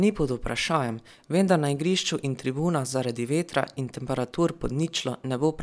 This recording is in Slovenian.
ni pod vprašajem, vendar na igrišču in tribunah zaradi vetra in temperatur pod ničlo ne bo